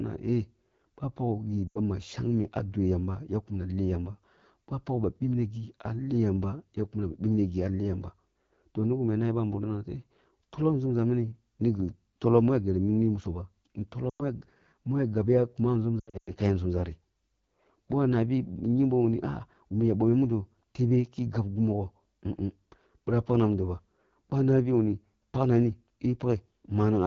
nana eh! Ba pagho gi maba shengmeh ah dweh yamba, ya kumna leh yamba, ɓa pagho ba pipne gi a leh yamba, yah kumna ba bipnegi ah leh yamba. Toh ni gimi na ya nabi babirum nana toh, tolloh nʒumpa mini ni gi tolloh ma giri mi musukba, tolloh maya maya tollohmi ya gobe ah kuma nʒumʒa ya ninkeyi ah nʒumʒa ri, bwoi ya nabi kyembo ma ahh gimi ya bomeh mudo tebe ki gab gimi mogho mm mm, bira. Pak namido ba na nabi ni pak namini ki paghe manang